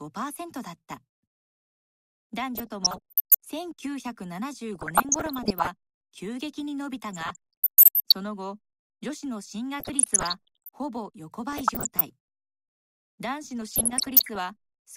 2.5%だった。男女とも1975年頃までは急激に伸びたが、その後、女子の進学率はほぼ横ばい状態。男子の進学率は